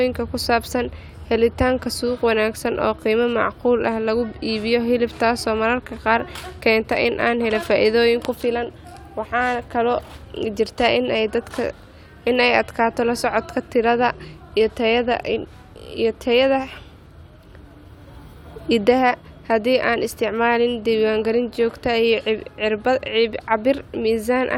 ku saabsan helitaanka suuq wanaagsan oo qiimo macquul ah lagu iibiyo hilibka taasoo mararka qaar keenta in aanan helin faa’iido ku filan waxaa kaloo jirta in ay adkaato la socodka tirada iyo tayada idaha haddii aanan isticmaalin diiwaangelin joogto ah iyo cabbir miisaan